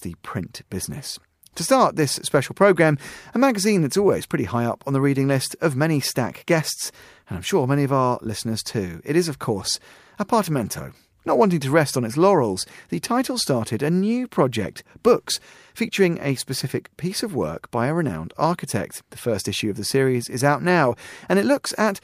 the print business. To start this special programme, a magazine that's always pretty high up on the reading list of many Stack guests, and I'm sure many of our listeners too. It is, of course, Apartamento, not wanting to rest on its laurels, the title started a new project, Books, featuring a specific piece of work by a renowned architect. The first issue of the series is out now, and it looks at